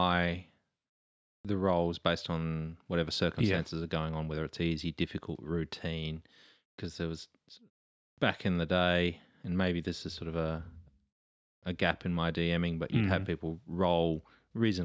the rolls based on whatever circumstances are going on, whether it's easy, difficult, routine. Because there was back in the day, and maybe this is sort of a a gap in my DMing, but you'd mm. have mm-hmm. people roll reasonably